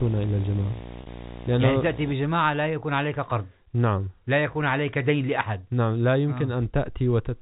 إلى الجماعة لأنه... يعني تأتي بجماعة لا يكون عليك قرض نعم لا يكون عليك دين لأحد نعم لا يمكن آه. أن تأتي وتتكل